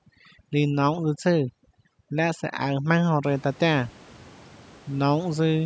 lùã nounhå tsøã tsùã láhã sùhå aøå jmaønâ jonã reã taã tiánã nounhå tsøã